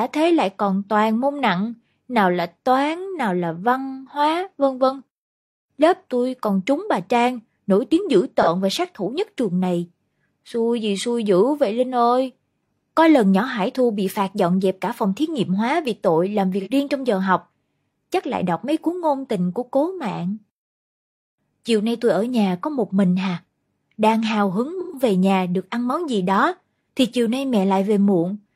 thế lại còn toàn môn nặng, nào là toán, nào là văn, hóa, vân vân. Lớp tôi còn trúng bà Trang, nổi tiếng dữ tợn và sát thủ nhất trường này. Xui gì xui dữ vậy Linh ơi. Có lần nhỏ Hải Thu bị phạt dọn dẹp cả phòng thí nghiệm hóa vì tội làm việc riêng trong giờ học. Chắc lại đọc mấy cuốn ngôn tình của cố mạng. Chiều nay tôi ở nhà có một mình hà. Đang hào hứng về nhà được ăn món gì đó, thì chiều nay mẹ lại về muộn